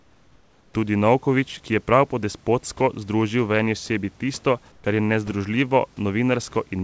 Tudi Novković, ki je prav po despotsko združil v eni osebi tisto, kar je nezdružljivo, novinarsko in